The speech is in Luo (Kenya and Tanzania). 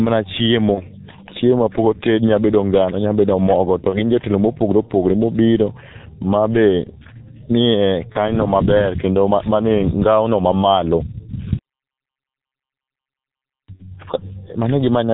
chiemo. Chiemo mapok otedi nya bedo ngano, nya bedo mogo to ginyabedo jotelo mopogore opogore mobiro mabe miye kaino maber kendo mane ngao no mamalo. Mano e gima